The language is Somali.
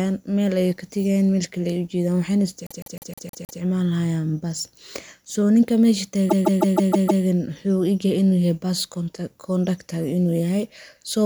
meel ayey ka tagayaan meel kale ayeey u jedaan ,waxeyna isticmalayaan bus . so ninka meesha tagan waxuu u eg yahay inuu yahay bus conductor ga inuu yahay, so